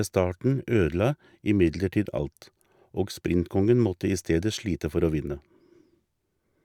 starten ødela imidlertid alt, og sprintkongen måtte i stedet slite for å vinne.